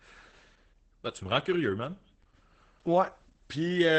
Bah, tu me rends curieux, man. Ouais. Puis